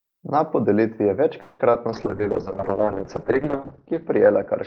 Na podelitvi je večkratno slavila Zavarovalnica Triglav, ki je prejela kar štiri